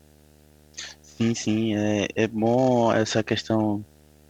sim, sim, é, é bom essa questão